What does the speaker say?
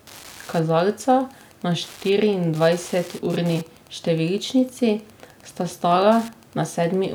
Kazalca na štiriindvajseturni številčnici sta stala na sedmi